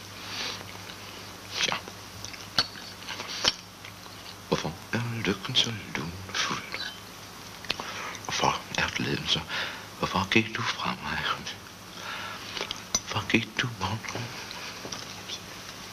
Ja. Wat van look on zo'n lune full. Vaart leunt zo. Fuck je de eigenlijk. Fuck je de